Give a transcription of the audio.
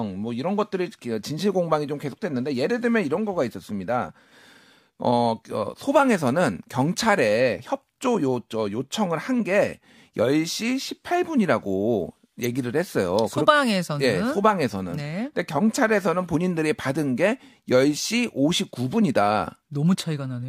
뭐 이런 것들이 진실 공방이 좀 계속됐는데 예를 들면 이런 거가 있었습니다. 어, 어 소방에서는 경찰에 협조 요, 저, 요청을 한 게 10시 18분이라고 얘기를 했어요. 소방에서는 예, 소방에서는. 네. 근데 경찰에서는 본인들이 받은 게 10시 59분이다. 너무 차이가 나네요.